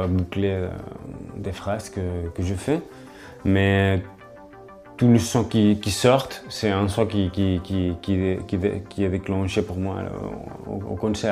euh, boucler euh, des phrases que, je fais. Mais tout le son qui, sort, c'est un son qui, est déclenché pour moi au, concert.